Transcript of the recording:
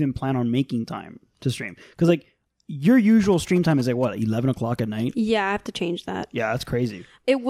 plan on making time to stream? Because like your usual stream time is at what, 11 o'clock at night? Yeah, I have to change that. Yeah, that's crazy. It